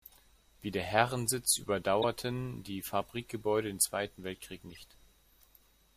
Wie der Herrensitz überdauerten die Fabrikgebäude den Zweiten Weltkrieg nicht.